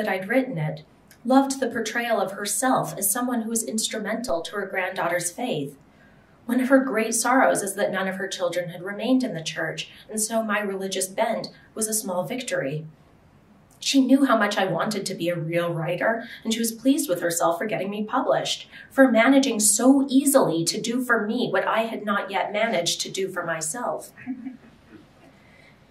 that I'd written it, loved the portrayal of herself as someone who was instrumental to her granddaughter's faith. One of her great sorrows is that none of her children had remained in the church, and so my religious bent was a small victory. She knew how much I wanted to be a real writer, and she was pleased with herself for getting me published, for managing so easily to do for me what I had not yet managed to do for myself.